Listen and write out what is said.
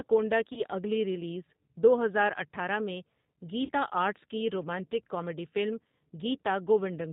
کی اگلی ریلیز دو ہزار اٹھارہ میں گیتا آرٹس کی romantic comedy film Geetha Govindam